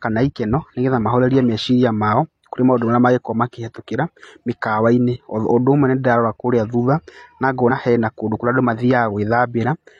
kana ikeno nĩgetha mahorerie meciria mao kũrĩ maũndũ mangĩkorwo makĩhũtũkĩra mĩkawa-inĩ, o ũndũ ũmwe nĩ ndĩrarora kũrĩa thutha na ngona kũrĩ kũndũ andũ mathiaga gwĩthambĩra